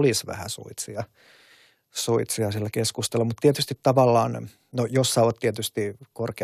olisi vähän suitsia, suitsia sillä keskustelulla. Mutta tietysti tavallaan, no jos sä oot tietysti korkeassa